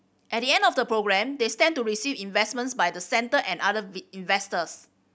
at the end of the programme they stand to receive investments by the centre and other investors